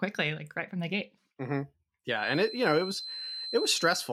quickly, like right from the gate. Mm-hmm. Yeah. And it, you know, it was, it was stressful